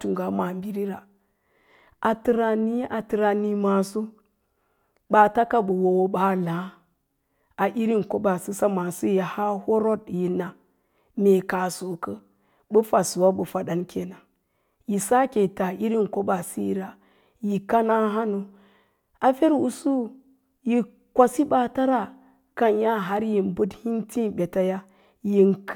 a maabirira, ataraaníí atərasnii maaso baats ka ɓə wo, wo ɓaa lás a irin koɓaa səsa maasoya yi haa horoo yi na mee ka sokə bə faisəwa bə fadan kenan, yi sake yi taa irin koɓaasiyira yi kana hánóó a fer'usu yi kwasi baata ra, kééyá har yin bəd intíí ɓetaya yin